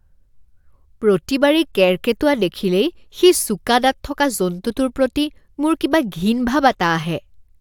প্ৰতিবাৰেই কেৰ্কেটুৱা দেখিলেই সেই চোকা দাঁত থকা জন্তুটোৰ প্ৰতি মোৰ কিবা ঘিণ ভাৱ এটা আহে।